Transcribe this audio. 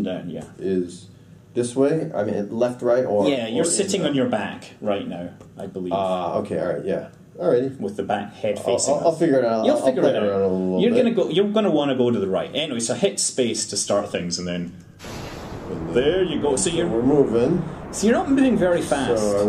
down, yeah. Is this way? I mean, left, right, or yeah? You're or sitting on your back right now, I believe. Ah, uh, okay, all right, yeah, alrighty. With the back head facing. I'll, I'll, I'll figure it out. You'll I'll figure it out. out you're bit. gonna go. You're gonna want to go to the right. Anyway, so hit space to start things, and then, and then there you go. So, so you're we're moving. So you're not moving very fast. So I